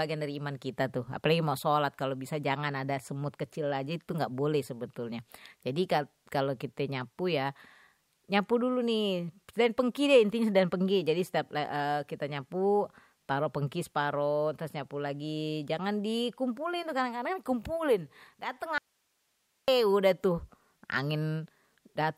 sebagian dari iman kita tuh apalagi mau salat kalau bisa jangan ada semut kecil aja itu nggak boleh sebetulnya jadi kalau kite nyapu ya nyapu dulu nih dari pengki deh intinya dan pengki jadi setiap taruh pengki separuh, trus nyapu lagi jangan dikumpulin kadang-kadang dikumpulin datang udeh tuh,